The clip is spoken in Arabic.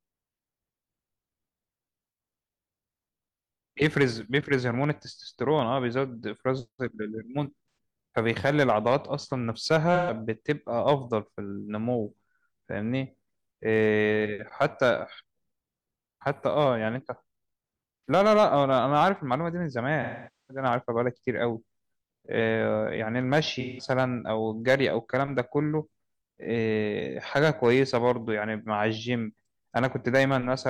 بيفرز بيفرز هرمون التستوستيرون اه بيزود افراز ال- الهرمون فبيخلي العضلات اصلا نفسها بتبقى افضل في النمو فاهمني إيه حتى حتى اه يعني انت لا لا لا انا أنا عارف المعلومه دي من زمان انا عارفها بقالها كتير قوي إيه يعني المشي مثلا او الجري او الكلام ده كله إيه حاجه كويسه برضو يعني مع الجيم انا كنت دايما مثلا